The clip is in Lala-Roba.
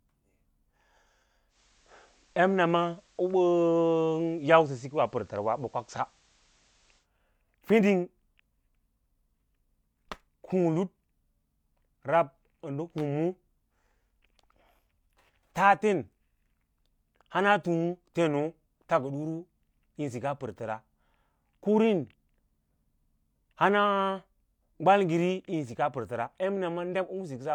Emnama u ɓa ya’msə si koo a pərtərawa ɓə kwaksa fiding huũlud rab ə ndə humu, raten a tim túù teno takaduru yin sikas pərtəra kurin hana gwalgene yin pikaa pərtəra emnama dem un sikəsə